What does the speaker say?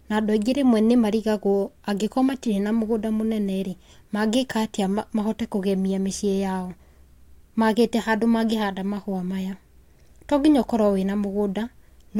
na andũ aingĩ rĩmwe nĩmarigagwo angikorwo matirĩ na mũgũnda mũnene rĩ mangĩkatĩa mahote kũgemia mĩciĩ yao magĩte handũ mangĩhanda mahũa maya, tonginya ũkorwe wĩna mũgũnda